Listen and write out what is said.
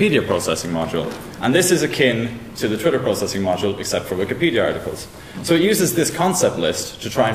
processing module. And this is akin to the Twitter processing module, except for Wikipedia articles. So it uses this concept list to try and